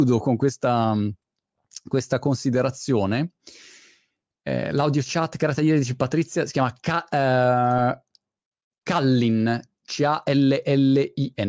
con questa, mm, questa considerazione. Eh, l'audio chat creata ieri dice Patrizia si chiama Ca- eh, Callin, C-A-L-L-I-N